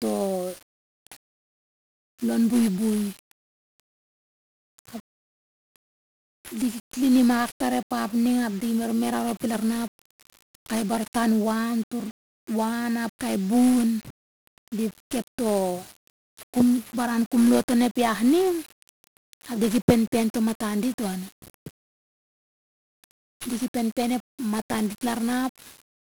to lon buibui, ap diki klinim akak tar ep ap ning ap di mermer aropi larna ap kai bar tan wan tor wan ap kai bun di kep to kum baran kumlot onep ia ning ap diki penpen to matan dit on diki penpen ep matan dit larna ap